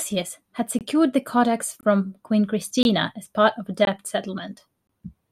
Vossius had secured the codex from Queen Christina as part of a debt settlement.